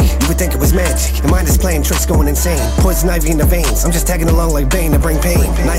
You would think it was magic. Your mind is playing tricks, going insane. Poison ivy in the veins. I'm just tagging along like Bane to bring pain